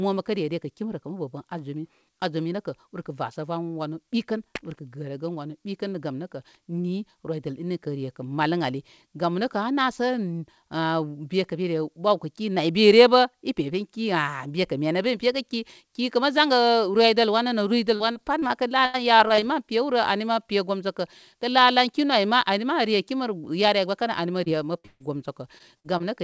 mo məkə rakə kimrə kə mə bə bən azumi azumi nəkə urkə vasəl van wanə ɓikəl urkə gərə gən wanu ɓikən gam nəkə ni roydəl ini kə re kə mal ən ali. gam nəkə a nəsə mal ən ali gam nəkə a nəsə ən aa bekə bere ɓawkə ki naybe re bə ipe pen kihah bekə menə bə mi pegə ki ki kə mə zongə roydəl wanə nə roydəl wanə pat məkə la lan yaru ay mən pewrə ani mə pe gom zokə kə lalan kinu ay ma ani maré kimrə yari ay gbəkərə ani məre məpe gom zokə gam nəkə